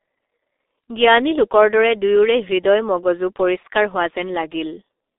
জ্ঞানীলোকৰ দৰে দুয়োৰে হৃদয় মগজু পৰিস্কাৰ হোৱা যেন লাগিল